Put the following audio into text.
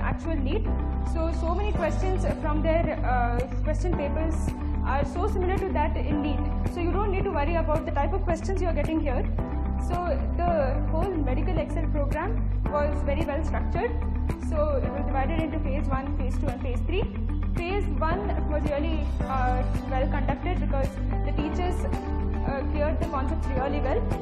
actual NEET. So, so many questions from their question papers are so similar to that in NEET. So you don't need to worry about the type of questions you are getting here. So the whole medical excel program was very well structured so it was divided into phase 1, phase 2 and phase 3. Phase 1 was really uh, well conducted because the teachers uh, cleared the concepts really well.